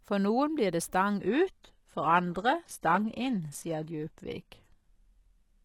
For noen blir det stang ut, for andre stang inn, sier Djupvik.